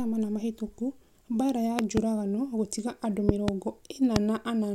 mana mahĩtũku Mbaara nĩ njũragano gũtiga andũ mĩrongo ina na inana